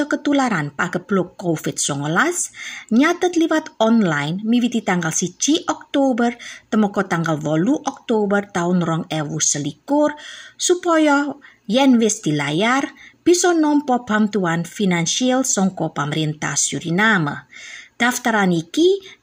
ketularan pageblok COVID-19 nyatet liwat online miwiti tanggal 1 Oktober temoko tanggal 8 Oktober tahun rong ewu selikur supaya yen wis dilayar bisa nompo bantuan finansial songko pemerintah Suriname. Daftaran iki